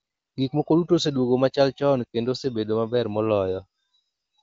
Gik moko duto oseduogo machal chon kendo osebedo maber moloyo.